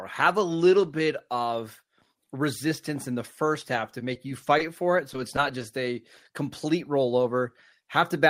Have a little bit of resistance in the first half to make you fight for it. So it's not just a complete rollover. Have to